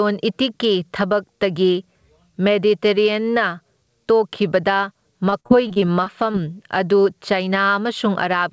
ꯏꯇꯤꯛꯀꯤ ꯊꯕꯛꯇꯒꯤ ꯃꯦꯗꯤꯇꯦꯔꯦꯅ꯭ꯌꯟꯅ ꯇꯣꯛꯈꯤꯕꯗ ꯃꯈꯣꯏꯒꯤ ꯃꯐꯝ ꯑꯗꯨ ꯆꯥꯏꯅꯥ ꯑꯃꯁꯨꯡ ꯑꯔꯥꯕꯀꯤ